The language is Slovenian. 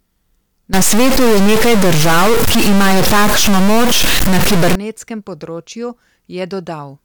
Na svetu je nekaj držav, ki imajo takšno moč na kibernetskem področju, je dodal.